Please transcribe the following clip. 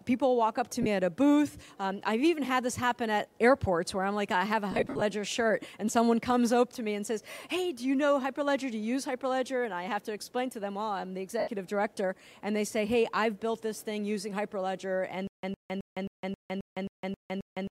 people walk up to me at a booth. Um, I've even had this happen at airports where I'm like, I have a Hyperledger shirt and someone comes up to me and says, hey, do you know Hyperledger? Do you use Hyperledger? And I have to explain to them, well, I'm the executive director. And they say, hey, I've built this thing using Hyperledger and